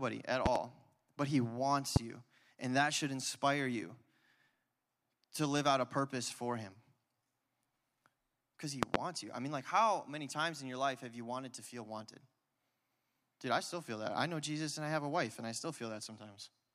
at all, but He wants you, and that should inspire you to live out a purpose for Him. Because He wants you. I mean, like, how many times in your life have you wanted to feel wanted? Dude, I still feel that. I know Jesus and I have a wife, and I still feel that sometimes.